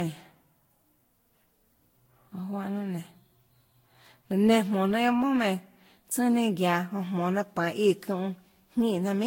jinè jnanà